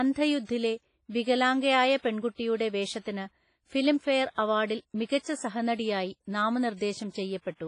അന്ധയുദ്ധിലെ വികലാംഗയായ പെൺകുട്ടിയുടെ വേഷത്തിന് ഫിലിംഫെയർ അവാർഡിൽ മികച്ച സഹനടിയായി നാമനിർദേശം ചെയ്യപ്പെട്ടു.